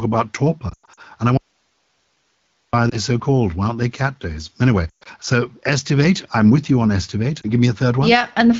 about torpor. And I want why are they so called? Why aren't they cat days? Anyway, so estivate. I'm with you on estivate. And give me a third one. Yeah. And the